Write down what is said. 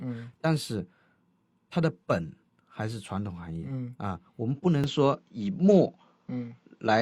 嗯，但是它的本还是传统行业，嗯，啊，我们不能说以末，嗯，来